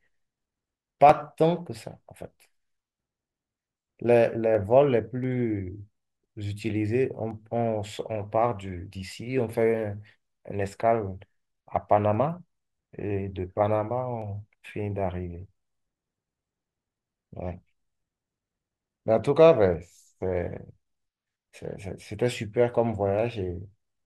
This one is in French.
pas tant que ça, en fait. Les, les vols les plus utilisés, on, on, s- on part du- d'ici, on fait un- une escale à Panama. Et de Panama, on finit d'arriver. Ouais. Mais en tout cas, ben, c'est- c'est- c'est- c'était super comme voyage et